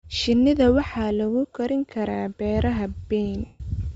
Shinnida waxaa lagu korin karaa beeraha bean.